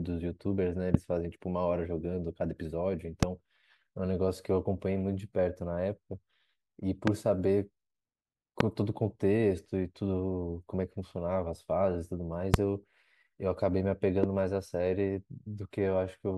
dos YouTubers, né? Eles fazem tipo uma hora jogando cada episódio, então é um negócio que eu acompanhei muito de perto na época. E por saber co- todo o contexto e tudo, como é que funcionava as fases e tudo mais, eu, eu acabei me apegando mais à série do que eu acho que eu